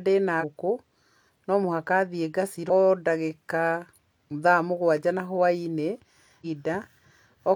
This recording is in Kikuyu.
ndĩna ngũkũ nomũhaka ngathiĩ ngacirore o dagĩka thaa mũgwanja na huainĩ ciatinda.